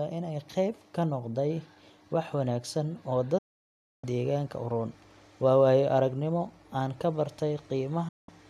inaan qayb ka noqday wax wanaagsan oo deegaanka u roon. Waa waayo-aragnimo aan ka bartay qiimaha